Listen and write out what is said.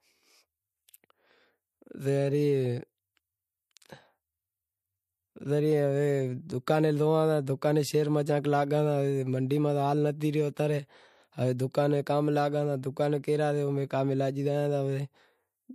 وری، دکاناں زوئاں ساں شہر میں زائے دکاناں ماتھے لاگاں تا، منڈی میں حال نتھی رہیو تو شہر میں زائے دکانیں کام لاگاں تا۔